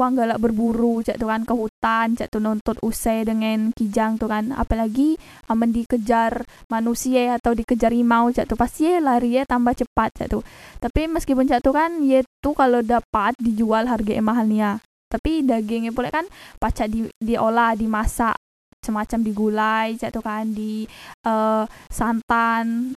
wang galak berburu cak tu kan ke hutan cak tu nontot ruse ngen kijang tu kan apelagi amen dikejar manusie atau dikejar imau cak tu pasti larie tambah cepat cak tu tapi meskipun cak tu kan ye tu kalo dapat di jual hargek e tu mahal nia tapi dageng e pulek kan pacak di di olah di masak cam macam di gulai cak tu kan di e santan